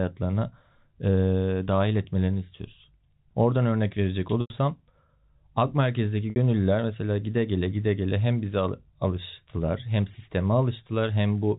hayatlarına e, dahil etmelerini istiyoruz. Oradan örnek verecek olursam AK merkezdeki gönüllüler mesela gide gele gide gele hem bize al- alıştılar hem sisteme alıştılar hem bu